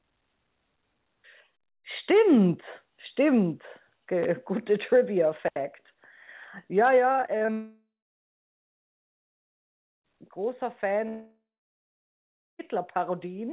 Stimmt, stimmt. Ge gute Trivia-Fact. Ja, ja, ähm, großer Fan Hitler-Parodien.